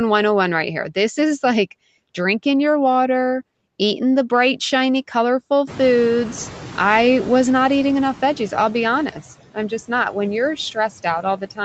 101 right here. This is like drinking your water, eating the bright, shiny, colorful foods, I was not eating enough veggies. I'll be honest. I'm just not. When you're stressed out all the